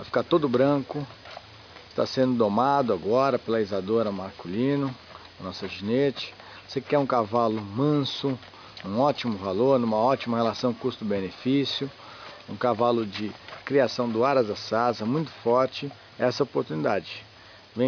Vai ficar todo branco. Está sendo domado agora pela Isadora Marculino, nossa ginete. Você quer um cavalo manso, um ótimo valor, numa ótima relação custo-benefício. Um cavalo de criação do Aras da Sasa, muito forte. Essa oportunidade. Vem